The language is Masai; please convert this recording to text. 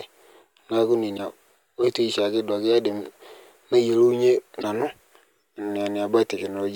Nena aidim nayiolou Nena mbae tenewueji